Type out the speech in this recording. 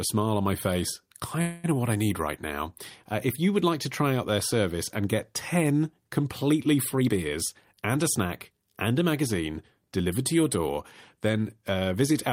a smile on my face. Kind what I need right now. Uh, if you would like to try out their service and get 10 completely free beers and a snack and a magazine, delivered to your door, then uh, visit